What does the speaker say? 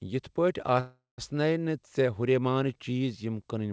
یِتھہٕ پٲٹھۍ آسنے نہٕ ژےٚ ہُریمان چیز یِم کٕنٕنۍ